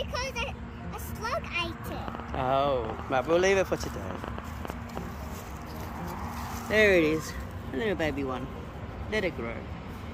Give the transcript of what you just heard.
Because a, a slug ate it. Oh, but we'll leave it for today. There it is, a little baby one. Let it grow.